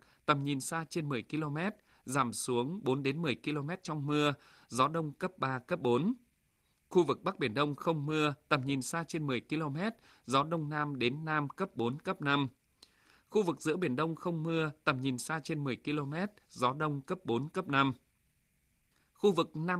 tầm nhìn xa trên 10 km, giảm xuống 4 đến 10 km trong mưa, gió đông cấp 3, cấp 4. Khu vực Bắc Biển Đông không mưa, tầm nhìn xa trên 10 km, gió Đông Nam đến Nam cấp 4, cấp 5. Khu vực giữa Biển Đông không mưa, tầm nhìn xa trên 10 km, gió đông cấp 4, cấp 5. Khu vực Nam